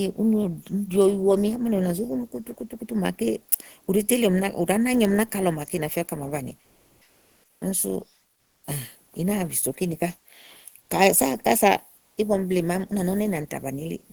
éè, úni ún ɖi ɔyu ɔm ámènù èle nà zó gúnu kutu kutu kutu máa ke ù ɖe té ti ɔm náka, ù ɖàá nànyi ɔm náka lɔ màáa ké ì na fía ígbɔ ke à má bàni, úni súù, ì nàáa bìso kíni ka, úni kása igbɔ ɔm bleè ùŋò àámi nénàni tà bàni elíì,